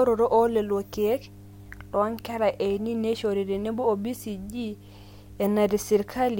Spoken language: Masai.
oolelo keek loonkera eini neishori tenebo o BCG enaatesirkali